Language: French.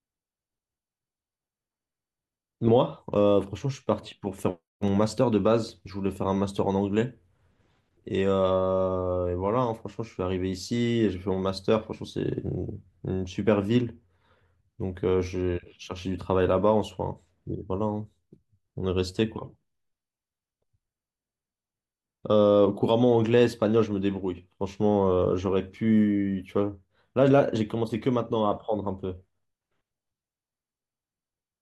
Moi, euh, franchement, je suis parti pour faire mon master de base. Je voulais faire un master en anglais. Et, euh, et voilà, hein, franchement, je suis arrivé ici, et j'ai fait mon master. Franchement, c'est une, une super ville. Donc, euh, j'ai cherché du travail là-bas en soi. hein. Et voilà. hein. On est resté quoi. Euh, couramment anglais, espagnol, je me débrouille. Franchement, euh, j'aurais pu, tu vois. Là, là, j'ai commencé que maintenant à apprendre un peu.